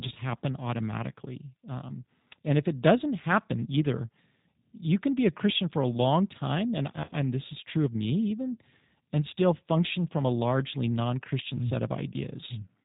just happen automatically. Um, and if it doesn't happen either, you can be a Christian for a long time, and uh, and this is true of me even, and still function from a largely non-Christian mm. set of ideas. Mm.